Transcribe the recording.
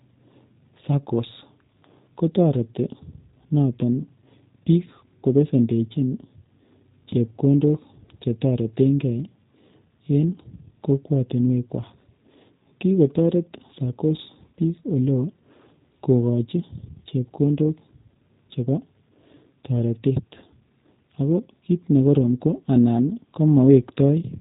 SACCOs kotoreti noton biik kobesendechin chepkondok chetoretengee en kokwotinwekwak kikotoret SACCOs biik eleo kokochi chepkondok chebo toretet ako kit nekoron ko anan komowektoi